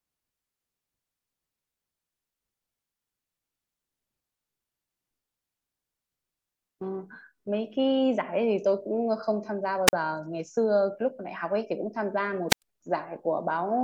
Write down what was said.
Ờ, mấy cái giải ấy thì tôi cũng không tham gia bao giờ ngày xưa lúc còn đại học ấy thì cũng tham gia một giải của báo